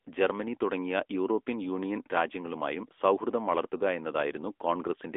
Germany തുടങ്ങിയ European union രാജ്യങ്ങളുമായും സൗഹൃദം വളർത്തുക എന്നതായിരുന്നു കോൺഗ്രസിന്റെ